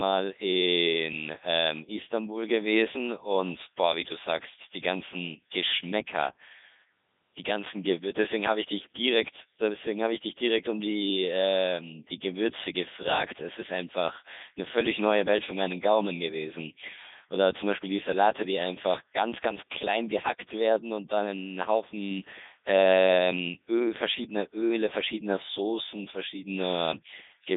in ähm, Istanbul gewesen und boah, wie du sagst, die ganzen Geschmäcker, die ganzen Gewürze. Deswegen habe ich dich direkt, deswegen habe ich dich direkt um die ähm, die Gewürze gefragt. Es ist einfach eine völlig neue Welt für meinen Gaumen gewesen. Oder zum Beispiel die Salate, die einfach ganz, ganz klein gehackt werden und dann einen Haufen ähm, Öl, verschiedener Öle, verschiedener Soßen, verschiedener